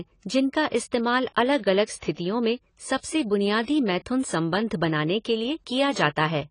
जिनका इस्तेमाल अलग अलग स्थितियों में सबसे बुनियादी मैथुन संबंध बनाने के लिए किया जाता है।